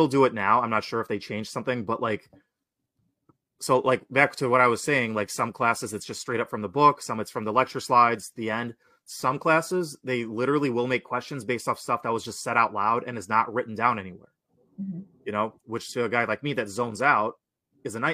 do it now. I'm not sure if they changed something, but like, so like back to what I was saying, like some classes it's just straight up from the book, some it's from the lecture slides, the end. Some classes they literally will make questions based off stuff that was just said out loud and is not written down anywhere mm-hmm. you know, which to a guy like me that zones out is a